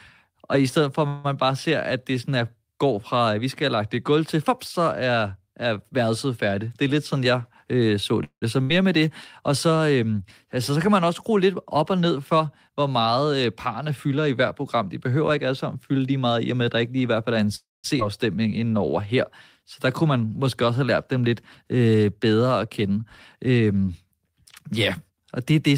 og i stedet for, at man bare ser, at det sådan er går fra, at vi skal have lagt det gulv til, fops, så er, er værelset færdigt. Det er lidt sådan, jeg øh, så det. Så mere med det. Og så, øh, altså, så kan man også skrue lidt op og ned for, hvor meget øh, parne fylder i hver program. De behøver ikke alle sammen fylde lige meget, i og med, at der ikke lige i hvert fald er en seerafstemning inden over her. Så der kunne man måske også have lært dem lidt øh, bedre at kende. Øhm, ja, øh, yeah. og det er det,